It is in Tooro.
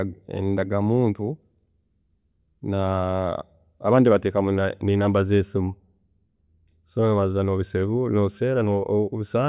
endaga muntu nabandi bateekamu nenamba zesimu, so noserra ahokubisanga,